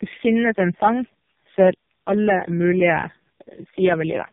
Det finnes en sang for alle mulige sider ved livet.